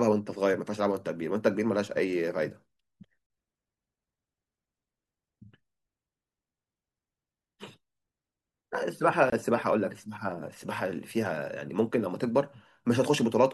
وانت صغير ما ينفعش تلعبها وانت كبير وانت كبير ملهاش اي فايده لا، السباحه السباحه اقول لك السباحه السباحه اللي فيها يعني ممكن لما تكبر مش هتخش بطولات